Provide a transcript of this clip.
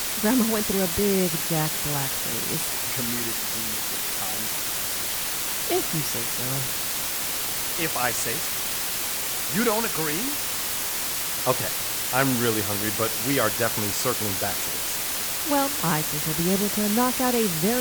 Grandma went through a big Jack Black phase. Comedic genius of times past. If you say so. If I say so. You don't agree? Okay, I'm really hungry, but we are definitely circling back to this. Well, I think we'll be able to knock out a very